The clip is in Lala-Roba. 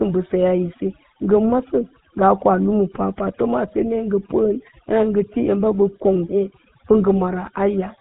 mbəseyaa. Ngən masə ngaa koa lumu tomaa ngə pəə, ngə ti emba mbə kong ni pə ngə mara. Aiya,